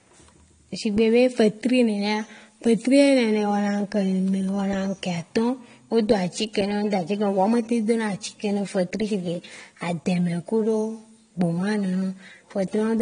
Shigbe be fetri nenea fetri ye nene wɔna na ge ne wɔna gɛ ya o do atsike nɛ ŋdo atsike kpɔa o me ten do na atsike nɛ fetri xexe, adɛmɛ kuɖo gboma nene. Fetri wa do